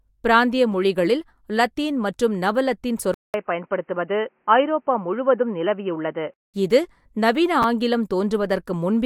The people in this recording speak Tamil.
பிராந்திய மொழிகளில் லத்தீன் மற்றும் நவ லத்தீன் சொற்களைப் பயன்படுத்துவது ஐரோப்பா முழுவதும் நிலவிலுள்ளது, இது நவீன ஆங்கிலம் தோன்றுவதற்கு